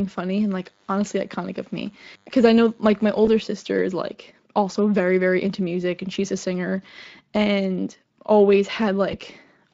funny and like honestly iconic of me. Cuz I know like my older sister is like also very very into music and she's a singer and always had like